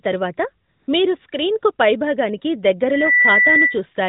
తరువాత, మీరు స్క్రీన్కు పై భాగానికి దగ్గరలో ఖాతాను చూస్తారు.